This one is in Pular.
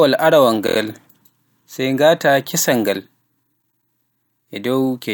aranal ngal, sey ngaataa kesal ngal, e dow